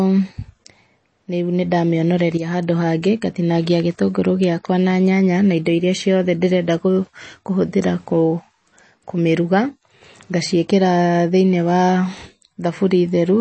rĩu nĩndamĩonoreria handũ hangĩ. Ngatinangia gĩtũngũrũ gĩakwa na nyanya na indo iria ingĩ ciothe ndĩrenda kũhũthĩra kũmĩruga ngaciĩkĩra thĩinĩ wa thaburi theru,